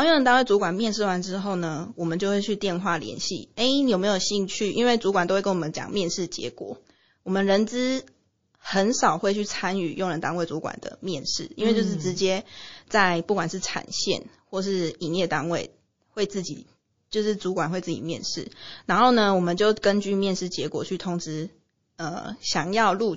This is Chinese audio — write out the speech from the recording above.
后用人单位主管面试完之后呢，我们就会去电话联系，哎，有没有兴趣？因为主管都会跟我们讲面试结果，我们人资。很少会去参与用人单位主管的面试，因为就是直接在不管是产线或是营业单位，会自己就是主管会自己面试。然后呢，我们就根据面试结果去通知呃想要录